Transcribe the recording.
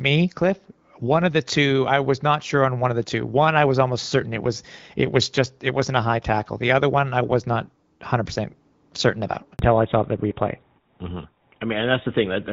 me, Cliff, one of the two, I was not sure on one of the two. One, I was almost certain it was it was just it wasn't a high tackle. The other one, I was not 100 percent certain about until I saw the replay. Mm-hmm. I mean, and that's the thing, that,